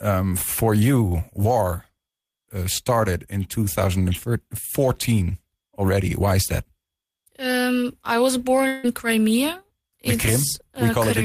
um, for you, war uh, started in 2014 already. Why is that? Um, I was born in Crimea. The Krim? We uh, call Krim. it